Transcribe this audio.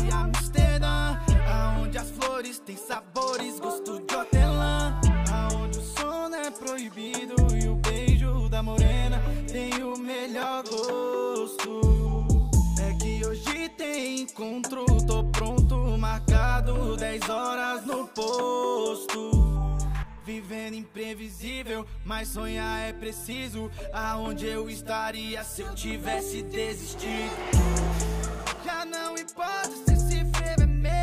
Amsterdã. Aonde as flores têm sabores gostosos. melhor gosto. É que hoje tem encontro, tô pronto, marcado 10 horas no posto. Vivendo imprevisível, mas sonhar é preciso. Aonde eu estaria se eu tivesse desistido? Já não importa.